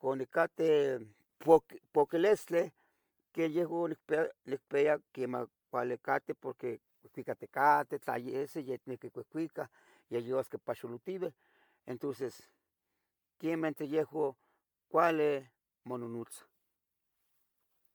conicateh paquilistli, qu yehuan quipeyah quemah cuali cateh porque cateh paqueh tlayese ya cuicah porque paxialotiueh, quemah entre yehuan cuali mononotzah.